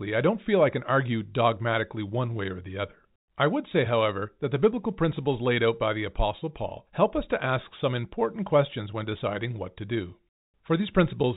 I don't feel I can argue dogmatically one way or the other. I would say, however, that the biblical principles laid out by the Apostle Paul help us to ask some important questions when deciding what to do. For these principles,